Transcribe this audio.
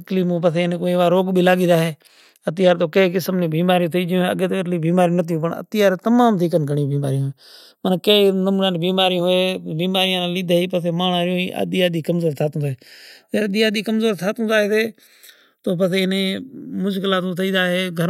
پوہتاں